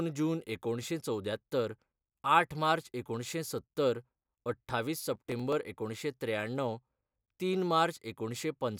जून एकुणशें चवद्यात्तर, आठ मार्च एकुणंशे सत्तर, अठ्ठावीस सेप्टेंबर एकुणशें त्रेयाणव, तीन मार्च एकुणशें पंचावन.